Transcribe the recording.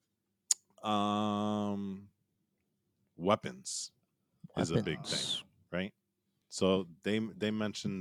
um, weapons, weapons, is a big thing, right? So they they mentioned